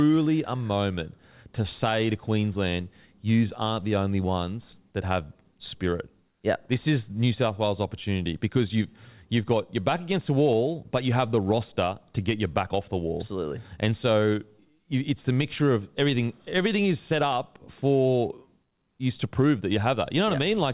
truly a moment to say to Queensland, yous aren't the only ones that have spirit. Yeah. This is New South Wales opportunity because you've you've got your back against the wall, but you have the roster to get your back off the wall. Absolutely. And so it's the mixture of everything. Everything is set up for you to prove that you have that. You know what yeah. I mean? Like